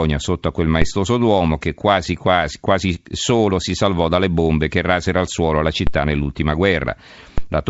sotto a quel maestoso duomo che quasi, quasi, quasi solo si salvò dalle bombe che rasero al suolo la città nell'ultima guerra. La